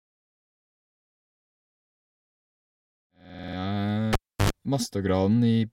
Og så tok jeg mastergraden i